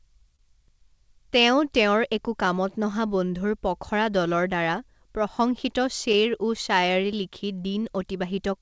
তেওঁ তেওঁৰ একো কামত নহা বন্ধুৰ পখৰা দলৰ দ্বাৰা প্ৰশংসিত শ্বেৰ ও শ্বায়াৰী লিখি দিন অতিবাহিত